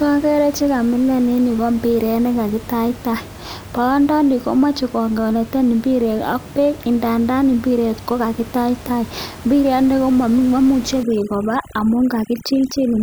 chokere chekamilan en yuu kombiret nekakitaitai, boyondoni komoche kokonekten imbiret ak beek indandan imbiret ko kakitaitai, mbiret momuche beek kobaa amun kakechilchil